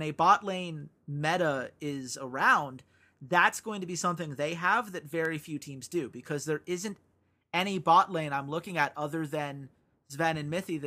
a bot lane meta is around, that's going to be something they have that very few teams do because there isn't any bot lane I'm looking at other than Zven and Mithy